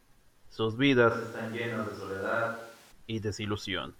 Sus vidas están llenas de soledad y desilusión.